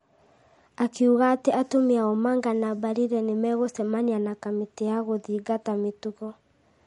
Akiuga atĩ atumia Omanga na Mbarire nĩ mĩgũcemania na kamĩtĩ ya gũthingata mũtugo ,